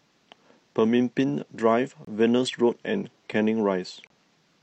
Pemimpin Drive Venus Road and Canning Rise